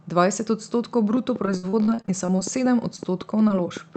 Dvajset odstotkov bruto proizvoda in samo sedem odstotkov naložb.